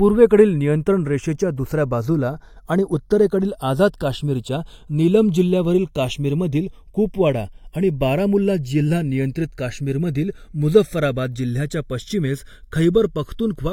पूर्वेकडील नियंत्रण रेषेच्या दुसऱ्या बाजूला आणि उत्तरेकडील आझाद काश्मीरच्या नीलम जिल्ह्यावरील काश्मीरमधील कुपवाडा आणि बारामुल्ला जिल्हा नियंत्रित काश्मीरमधील मुझफ्फराबाद जिल्ह्याच्या पश्चिमेस खैबर पख्तूनख्वा